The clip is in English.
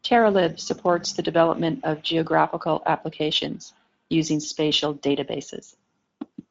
TerraLib supports the development of geographical applications using spatial databases.